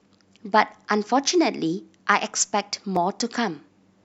but unfortunately I expect more to come